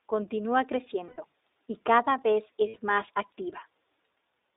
continúa creciendo y cada vez es más activa.